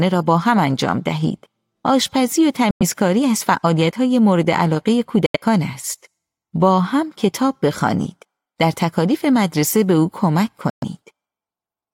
را با هم انجام دهید. آشپزی و تمیزکاری از فعالیت های مورد علاقه کودکان است. با هم کتاب بخوانید. در تکالیف مدرسه به او کمک کنید.